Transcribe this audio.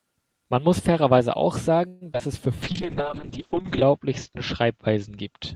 Man muss fairerweise auch sagen, dass es für viele Namen die unglaublichsten Schreibweisen gibt.